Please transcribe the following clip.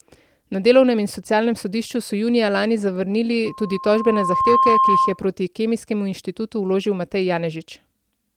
Na delovnem in socialnem sodišču so junija lani zavrnili tudi tožbene zahtevke, ki jih je proti Kemijskemu inštitutu vložil Matej Janežič.